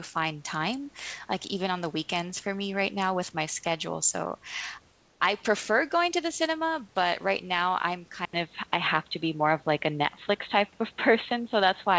find time, like even on the weekends for me right now with my schedule. So I prefer going to the cinema, but right now I'm kind of, I have to be more of like a Netflix type of person. So that's why I can't